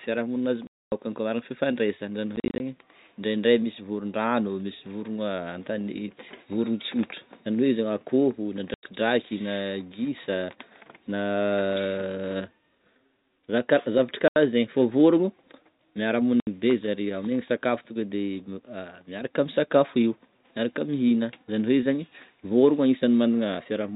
fiarahamonina azy manokagna koa, managna fifandraisany zany hoe zany indrendre misy vorondrano vorgno tanety voron-tsotra zany hoe akoho na drakidraky na gisa na zavatra karahanzegny fa vorogno, miaramonogno bé zare ao amena sakafo de miara misakafo eo, miaraka mihinana zany hoe zany ny vorogna agnisan'ny managna ny fiarahamonina